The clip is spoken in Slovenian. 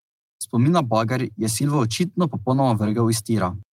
Spomin na bager je Silvo očitno popolnoma vrgel iz tira.